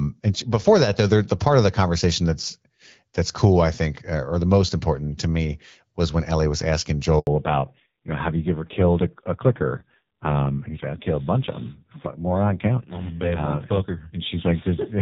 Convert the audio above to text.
and before that though the part of the conversation that's that's cool, I think, uh, or the most important to me was when Ellie was asking Joel about, you know, have you ever killed a, a clicker? Um, and he's like, I killed a bunch of them. Fuck on count. I'm a bad uh, motherfucker. And she's like, does,